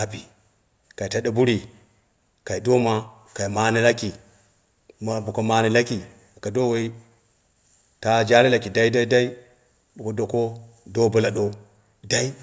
kapi. kai kaɗe burui kai dooma, kai mane laki, mu boka mane laki kai do ta woi, jaare laki dai- dai- dai. bo ko duko do bo laɗo dai